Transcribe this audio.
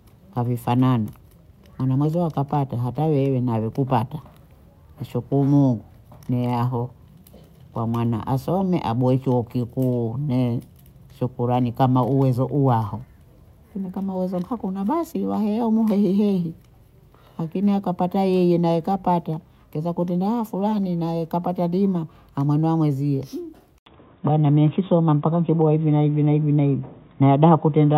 havifananu, hana mwezio akapata hata wewe nawe kupata washukuyu Mungu neaho, kwa mwana asome abohe chuo kikuu ne shukurani kama uwezo uwaho akini kama uwezo kakuna basi wahaya muha yeyeye lakini akapata yeye naye kapata, keza kutana Fulani naye kapata dima na mwana wa mwenzie bwana mie nkisoma mpaka kiboha hivi na hivi na hivi na hivi nahada kutenda